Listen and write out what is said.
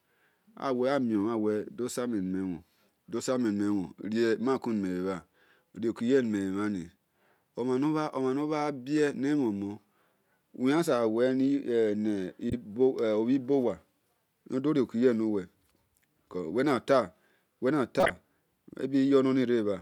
amion-mhan owe dho samen nimewon dho samen nime won rie-kpama kun nimen rieku yenime dho uwiyan sabowe nobhi-bowa rie-kuye nuwe uwe nata owe ghe yo-mhen